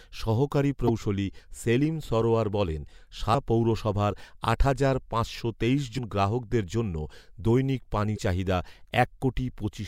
সহকারী প্রকৌশলী সেলিম সরোয়ার বলেন, পৌরসভার আট হাজার পাঁচশ তেইশ গ্রাহকদের জন্য দৈনিক পানির চাহিদা এক কোটি পঁচিশ